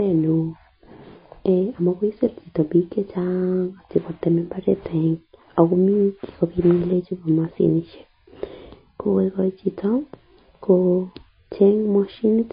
neo amakoi isir chito bik chechang moche kotem imbaret agenge ako mii kikopit ngalek chubo moshinishek kokoigoe chito kocheng moshinit